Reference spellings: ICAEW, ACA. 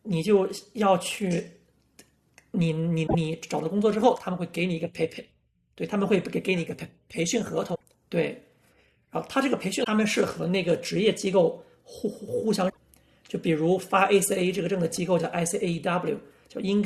你就要去你你你找到工作之后，他们会给你一个培培，对他们会给给你一个培培训合同，对。然后他这个培训他们是和那个职业机构互互相就比如发 ACA 这个证的机构叫 ICAEW，叫英